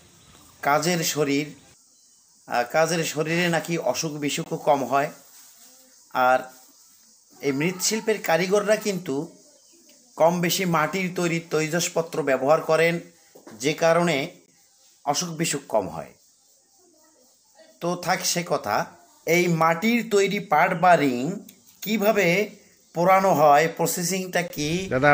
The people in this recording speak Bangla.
কাজের শরীর কাজের শরীরে নাকি অসুখ বিসুখও কম হয় আর এই মৃৎশিল্পের কারিগররা কিন্তু কম বেশি মাটির তৈরি তৈজসপত্র ব্যবহার করেন যে কারণে অসুখ বিসুখ কম হয় তো থাক সে কথা এই মাটির তৈরি পাট বা রিং কীভাবে পোড়ানো হয় প্রসেসিংটা কি দাদা